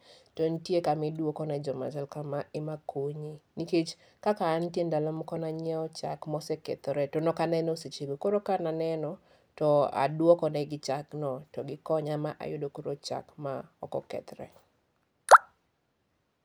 to nitie kama iduoko ne joma chal kama ema konyi. Nikech kaka an nitie ndalo moko ne anyiewo chak mosekethore to ne ok aneno sechego, koro kane aneno to aduoko negi chagno to gikonya ma ayudo koro chak ma ok okethore.